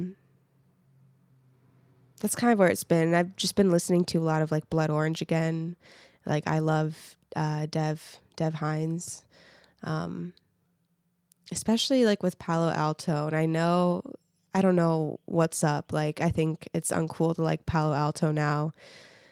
that's kind of where it's been. I've just been listening to a lot of like Blood Orange again. Like I love uh, Dev Dev Hynes, um, especially like with Palo Alto. And I know I don't know what's up. Like I think it's uncool to like Palo Alto now,